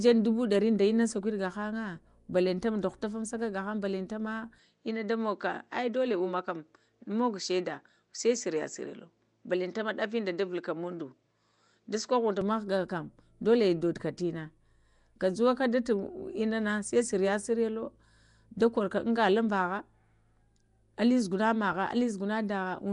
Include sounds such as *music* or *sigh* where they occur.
wajan dubu ɗarida ma səkwɗə ghaŋga balantana də huftafamsakə ghaŋgə balantanama inə də mogukə ə dola ummə kəm muha shaida sai sirya siryalo, balantana ma ɗafundə də vulkə muŋdo ɗə sukoho undo mgh-ghakəm dola dodukə tənə kəjuwə da *unintelligible* sai siryə-sinyəlo da korukə anja lambə ghə ələ dzugunə məhə all dzuguna dəhə